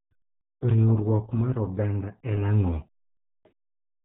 Riwruok mar oganda en ang'o?